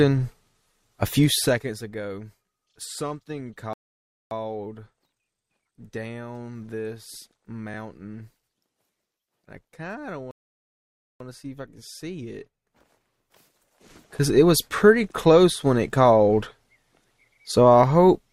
walking, a few seconds ago, something called down this mountain. I kind of want to see if I can see it. Because it was pretty close when it called. So I hope